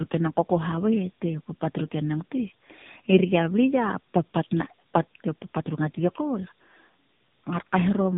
ruk te enang ka havai he te o papat ruk enangte gia vle gia papat gia koul kaeherom